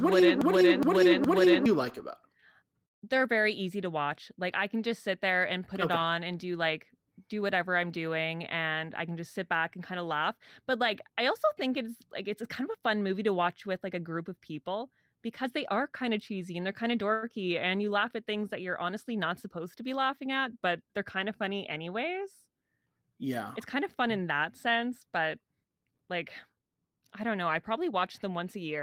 you like about them? They're very easy to watch. Like I can just sit there and put okay. it on and do like do whatever I'm doing and I can just sit back and kind of laugh. But like I also think it's like it's kind of a fun movie to watch with like a group of people because they are kind of cheesy and they're kind of dorky and you laugh at things that you're honestly not supposed to be laughing at, but they're kind of funny anyways. Yeah. It's kind of fun in that sense, but like I don't know. I probably watch them once a year,